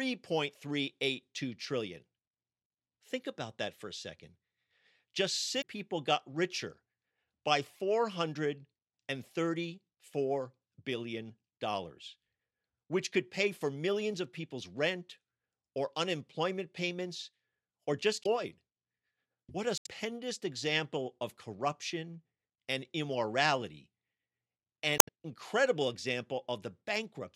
3.382 trillion. Think about that for a second. Just people got richer by 434 billion dollars, which could pay for millions of people's rent or unemployment payments or just employed. What a stupendous example of corruption and immorality and incredible example of the bankruptcy